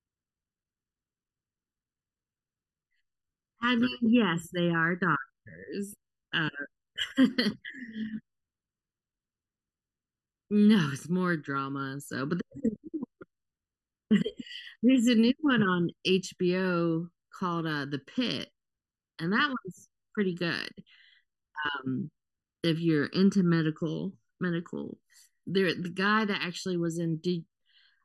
I mean, yes, they are doctors. Uh, no, it's more drama. So, but there's a new one on HBO called uh, The Pitt. and that one's pretty good. Um, if you're into medical, medical, there the guy that actually was in. Did